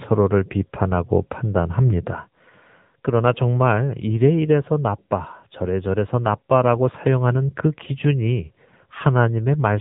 서로를 비판하고 판단합니다. 그러나 정말 이래 이래서 나빠, 저래 저래서 나빠라고 사용하는 그 기준이 하나님의